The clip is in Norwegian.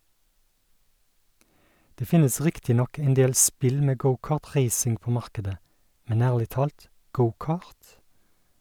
Det finnes riktig nok endel spill med go-cart-racing på markedet, men ærlig talt - go-cart?